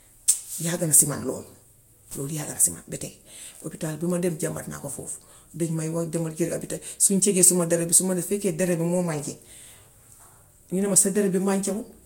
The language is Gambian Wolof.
yàgga na si man lool, loolu yàgga na si man ba tey, oppitaal bu ma dem jàmbat naa ko fa. Dañ may woo demal jëli. Suñ checker suma deret ma ni su fekkee deret bi moo mànke, ñu ne ma sa deret bi mànke na,